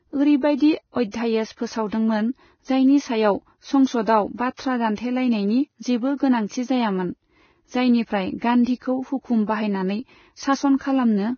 ओरैबायदि अध्यादेश फोसावदोंमोन, जायनि सायाव संसदआव बाथ्रा दान्थेलायनायनि जेबो गोनांथि जायामोन, जायनिफ्राय गान्धीखौ हुखुम बाहायनानै शासन खालामनो